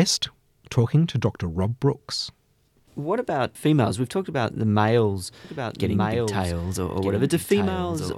West talking to Dr. Rob Brooks. What about females? We've talked about the males getting the big tails or, or whatever. Do females